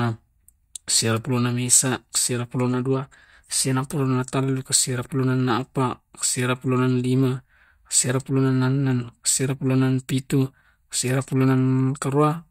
seddi, tallumpulo dua, tallumpulo tallu, tallimpulo appa, tallumpulo lima, tallumpulo annang, tallumpulo pitu, tallumpulo karua,